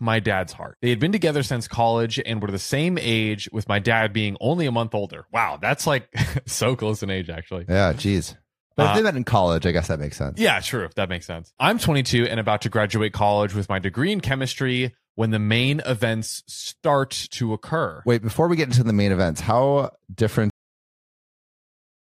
my dad's heart. They had been together since college and were the same age, with my dad being only a month older. Wow, that's like so close in age, actually. Yeah, jeez. But if uh, they met in college, I guess that makes sense. Yeah, true. That makes sense. I'm 22 and about to graduate college with my degree in chemistry when the main events start to occur. Wait, before we get into the main events, how different